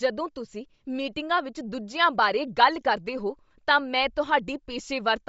ਜਦੋਂ ਤੁਸੀਂ ਮੀਟਿੰਗਾਂ ਵਿੱਚ ਦੂਜਿਆਂ ਬਾਰੇ ਗੱਲ ਕਰਦੇ ਹੋ ਤਾਂ ਮੈਂ ਤੁਹਾਡੀ ਪੇਸ਼ੇਵਰਤਾ